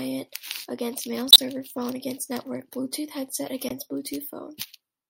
against Mail-server, phone against network, Bluetooth headset against Bluetooth phone.